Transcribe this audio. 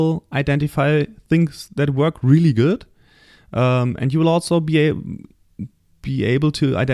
identify things that work really good um, and you will also be be able to